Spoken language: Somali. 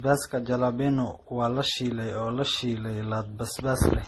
Basbaaska Jalapeno waa la shiilay oo la shiilay laad basbaas leh.